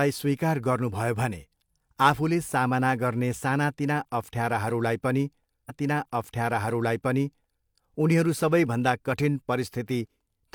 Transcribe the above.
स्वीकार गर्नुभयो भने आफूले सामना गर्ने सानातिना अप्ठ्याराहरूलाई पनि उनीहरू सबैभन्दा कठिन परिस्थिति